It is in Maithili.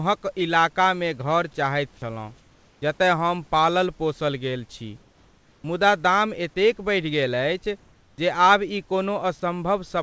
इलाकामे घर चाहैत छलहुँ जतय हम पालल पोसल गेल छी, मुदा दाम एतेक बढ़ि गेल अछि जे आब ई कोनो असम्भव